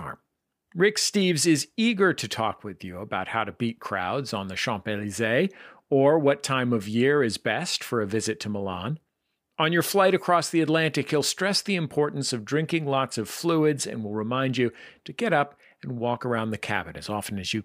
Rick Steves is eager to talk with you about how to beat crowds on the Champs Elysees or what time of year is best for a visit to Milan. On your flight across the Atlantic, he'll stress the importance of drinking lots of fluids and will remind you to get up and walk around the cabin as often as you